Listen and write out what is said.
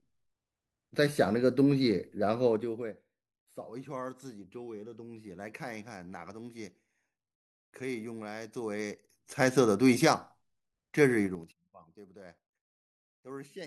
在想这个东西，然后就会扫一圈儿自己周围的东西，来看一看哪个东西。可以用来作为猜测的对象，这是一种情况，对不对？都是现